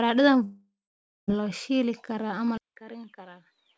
Baradhada la shiili karaa ama la karan karaa.